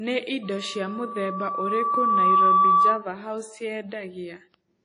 Nĩ indo cia mũthemba ũrĩkũ Nairobi Java House yendagia?